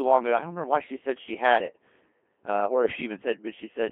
long ago. I don't remember why she said she had it, uh, or if she even said. But she said